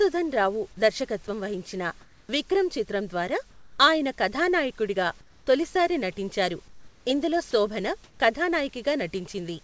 రావు దర్శకత్వం వహించిన విక్రమ్ చిత్రం ద్వారా ఆయన కథానాయకుడిగా తొలిసారి నటించారు, ఇందులో శోభన కథానాయికగా నటించింది.